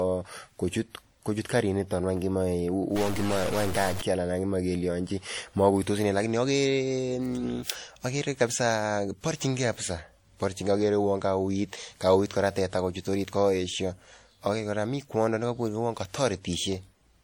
kochut kariniton.